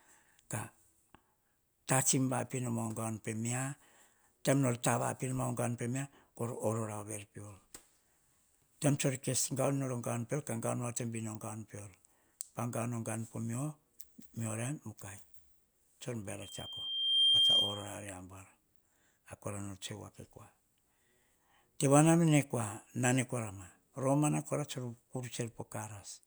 ka tatsim vapino mo gaun pe mea, taim no tavapino mo gaun pe mia kor orora over pio. Taim tsor kes gaun nor o gaun peor ka gaun vatombin gaun pior pa gaun or gaun po mo rain mukai ar tsor bair a tsiako patsa orora riambuar ar kora nor tsue wakekua. Tewana veni ne koa nane korama romana kora tsor kuruts er po karas